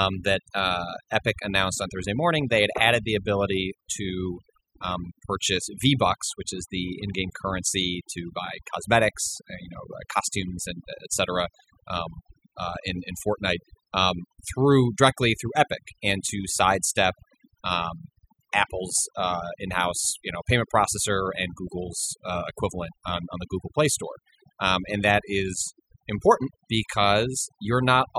um, that uh, Epic announced on Thursday morning. They had added the ability to um, purchase V Bucks, which is the in-game currency to buy cosmetics, uh, you know, uh, costumes, and etc. Um, uh, in in Fortnite um, through directly through Epic, and to sidestep um, Apple's uh, in-house, you know, payment processor and Google's uh, equivalent on on the Google Play Store, um, and that is important because you're not